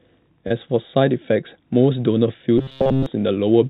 as for side effects most donors feel soreness in the lower